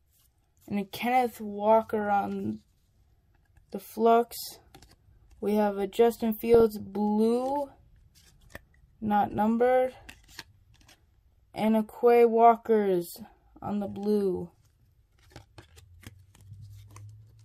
and Kenneth Walker on the flux. We have a Justin Fields blue, not numbered, and a Quay Walker's on the blue.